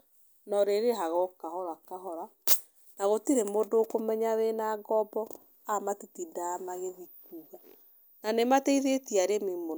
na ũrĩrĩhaga o kahora kahora, na gũtirĩ mũndũ ũkũmenya wĩna ngombo, aya matitindaga magĩthi kuuga. Na nĩ mateithĩtie arĩmi